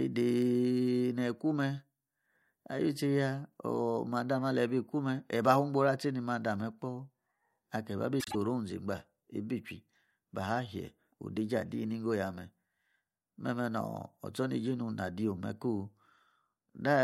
dee niktume ayu tse ya, mande amen alayi-kume ayi ba wun-gboru atsi ni mande ameh kpo aka bi isi orung ziagba ibi ichiui ibaa'-shie ode-jie adi nigo ya me mme nor otso-niejie nu na adithom me' ko